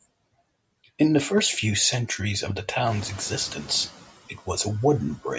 In the first few centuries of the town's existence, it was a wooden